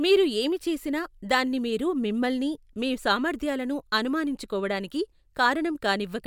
మీరు ఏమి చేసినా, దాన్ని మీరు మిమ్మల్ని, మీ సామర్థ్యాలను అనుమానించుకోవడానికి కారణం కానివ్వకండి.